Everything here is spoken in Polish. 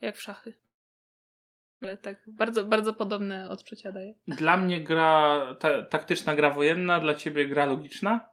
Jak w szachy. ale tak bardzo, bardzo podobne odczucia daje. Dla mnie gra ta, taktyczna gra wojenna, dla ciebie gra logiczna?